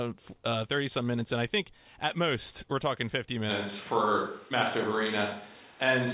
30 uh, some minutes, and I think at most we're talking 50 minutes for Master of Arena. And so